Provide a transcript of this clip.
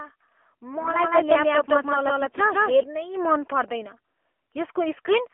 मलाई त ल्यापटपमा चलचित्र हेर्नै मन पर्दैन। यसको स्क्रीन